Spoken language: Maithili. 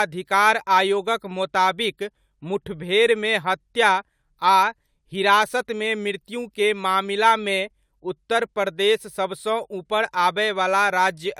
मानवाधिकार आयोगक मोताबिक मुठभेरमे हत्या आ हिरासतमे मृत्युकेँ मामिलामे उत्तर प्रदेश सभसँ ऊपर आबयवला राज्य